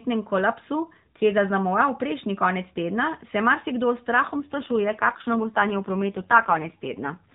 kolapsu, ki je zaznamoval prejšnji konec tedna, se marsikdo s strahom sprašuje, kakšno bo stanje v prometu ta konec tedna.